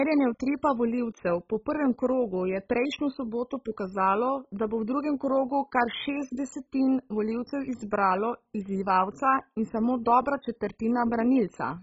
merjenje utripa volivcev po prvem krogu je prejšnjo soboto pokazalo, da bo v drugem krogu kar šest desetin volivcev izbralo izzivalca in samo dobra četrtina branilca.